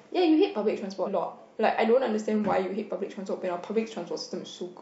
ya you hate public transport lot like I don't understand why you hate public transport when our public transport system is so good